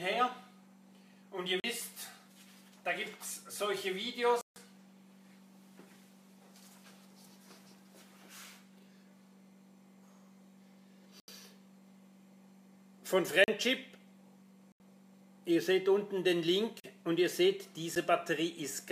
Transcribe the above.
her. Und ihr wisst, da gibt es solche Videos. Von Friendship, ihr seht unten den Link und ihr seht, diese Batterie ist